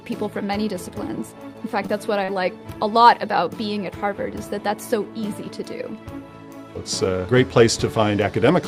people from many disciplines. In fact, that's what I like a lot about being at Harvard is that that's so easy to do. It's a great place to find academic